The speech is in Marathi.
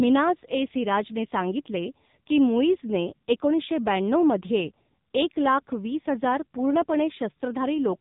मिन्हाज ए सिराजने सांगितले की, मुइझने एकोणीसशे ब्याण्णऊ मध्ये एक लाख वीस हजार पूर्णपणे शस्त्रधारी